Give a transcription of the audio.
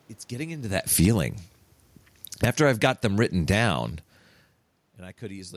it's getting into that feeling after I've got them written down, and I could easily